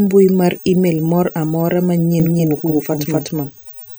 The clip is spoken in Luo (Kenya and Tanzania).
mbui mar email moro amora manyien kowuok kuom Fatma